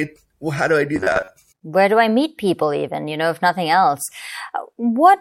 how do I do that?" Where do I meet people, even, you know, if nothing else? What